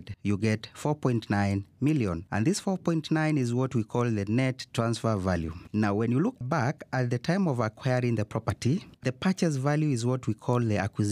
you get 4.9 million, and this 4.9 is what we call the net transfer value. Now, when you look back at the time of acquiring the property, the purchase value is what we call the acquisition